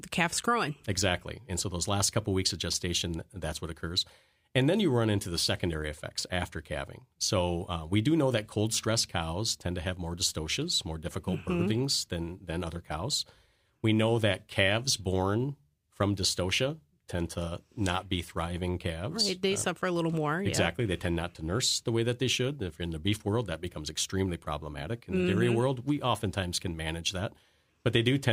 the calf's growing exactly. And so those last couple of weeks of gestation, that's what occurs. And then you run into the secondary effects after calving. So uh, we do know that cold stress cows tend to have more dystocias, more difficult mm-hmm. birthings than than other cows. We know that calves born from dystocia tend to not be thriving calves. Right, they uh, suffer a little more. Yeah. Exactly, they tend not to nurse the way that they should. If you're in the beef world, that becomes extremely problematic. In the mm-hmm. dairy world, we oftentimes can manage that, but they do tend